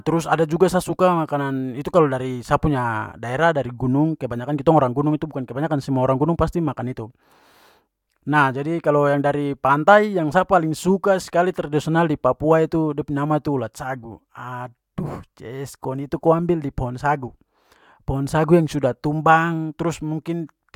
terus ada juga sa suka makanan- itu kalau dari sa punya daerah, dari gunung, kebanyakan kitong orang gunung itu, bukan kebanyakan, semua orang gunung pasti makan itu. Nah, jadi kalo yang dari pantai, yang sa paling suka sekali tradisional di papua itu da pu nama tu ulat sagu. Aduh, ceskon, itu ko ambil di pohon sagu. Pohon sagu yang sudah tumbang trus mungkin